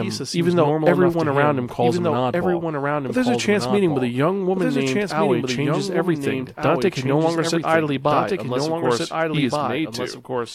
seems normal enough to him, even though everyone around him calls him an oddball. But there's a chance meeting with a young woman named Aoi changes everything. Dante can no longer sit idly by, unless, of course,